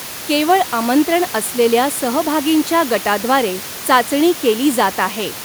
केवळ आमंत्रण असलेल्या सहभागींच्या गटाद्वारे चाचणी केली जात आहे.